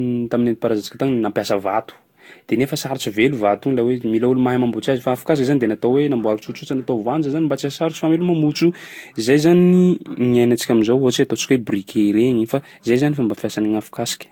tam'nentim-paharazantsika tagny nampiasa vato de nefa sarotsy velo vato igny laha hoe mila olo mahay mamboatsy azy fa afokasika zany de natao hoe namboary tsotsotra natao vanja zany mba tsy hahasarotsy fameloma motro io. Zay zany gny ny iainantsika am'zao ohatsy hoe ataontsika hoe briquet regny fa zay zany fomba fiasan'gny afokasika.